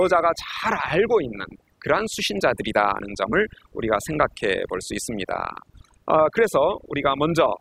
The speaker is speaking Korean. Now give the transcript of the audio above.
저자가 잘 알고 있는 그러한 수신자들이다 하는 점을 우리가 생각해 볼 수 있습니다. 어, 그래서 우리가 먼저